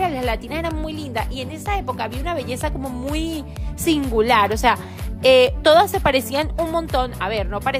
generales las latinas era muy linda y en esa época había una belleza como muy singular, o sea, eh, todas se parecían un montón, a ver, no